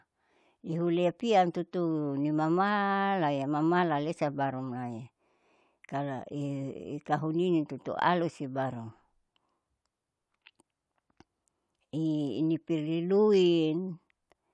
ihulepian tutu nimamalaya mamalalesa baru mulai kalo ikahinini tutu alusi baru. inipiriluin